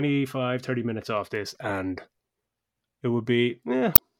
25, 30 minutes off this and it would be yeah,